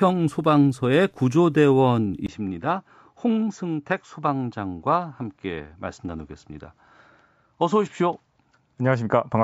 은평소방서의 구조대원이십니다. 홍승택 소방장과 함께 말씀 나누겠습니다. 어서 오십시오. 안녕하십니까.